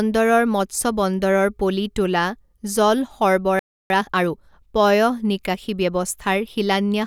পোৰবন্দৰৰ মৎস্য বন্দৰৰ পলি তোলা, জল সৰবৰাহ আৰু পয়ঃনিকাশি ব্যৱস্থাৰ শিলান্যাস